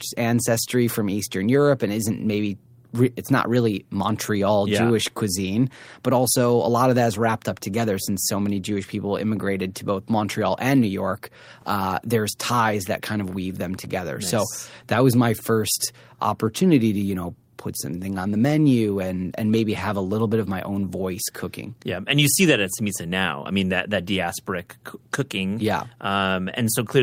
ancestry from Eastern Europe and isn't maybe re- it's not really Montreal yeah. Jewish cuisine, but also a lot of that is wrapped up together since so many Jewish people immigrated to both Montreal and New York. Uh, there's ties that kind of weave them together. Nice. So that was my first opportunity to you know put something on the menu and and maybe have a little bit of my own voice cooking. Yeah, and you see that at Samesa now. I mean that that diasporic c- cooking. Yeah. Um, and so clearly